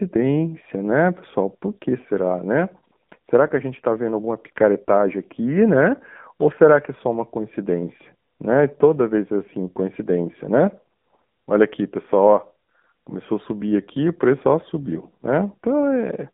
coincidência, né, pessoal? Por que será, né? Será que a gente está vendo alguma picaretagem aqui, né? Ou será que é só uma coincidência? Né? E toda vez é assim, coincidência, né? Olha aqui, pessoal, ó, começou a subir aqui, o preço ó, subiu, né? Então é,